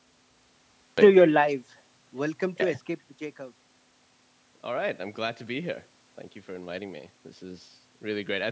you're live. Welcome to yeah. Escape J Curve. All right. I'm glad to be here. Thank you for inviting me. This is really great. I